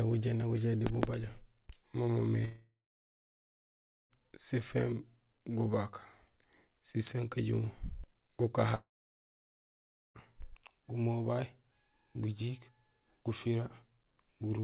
gujééna gucé diit mubajo mo moomé: sifééb, gubaak, sosankajumo, gukahaal, gumobay, gujiik, gufira, guruto,